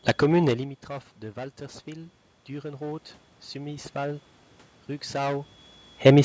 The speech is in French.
La commune est limitrophe de Walterswil, Dürrenroth, Sumiswald, Rüegsau,